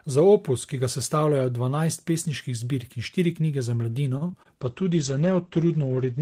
Za opus, ki ga sestavljajo dvanajst pesniških zbirk in štiri knjige za mladino, pa tudi za neutrudno